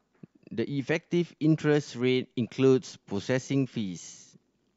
the effective interest rate includes processing fees